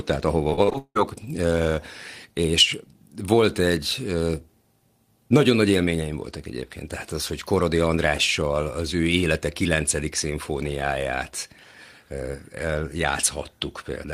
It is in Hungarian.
tehát ahova való vagyok, és volt egy nagyon nagy élményeim voltak egyébként, tehát az, hogy Korodi Andrással az ő élete kilencedik szimfóniáját eljátszhattuk